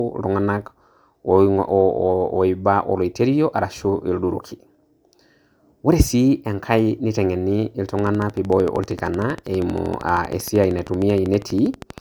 eaku iltungana oiba olererio ashu ilduriki ore si enkae nitengeni iltunganaapiboyo oltikana eimu aah esiai naitumiyai inetii